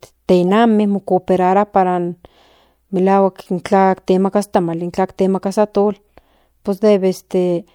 tenanme mo coperarua para melahuak intla temakas tamal temaka atol pues debe